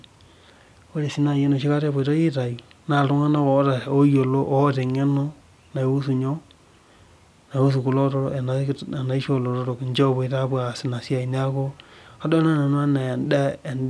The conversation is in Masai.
ore duoo enoshi naaii epoito aitayu naa iltungana oo yiolo oota eng'eno na husu nyoo nahusu enaisho oolotorok, epoito aaz ina said, neeku adol naaii enaa enda